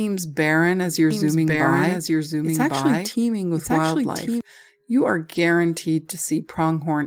seems barren as you're zooming by, it's actually teeming with wildlife. You are guaranteed to see pronghorn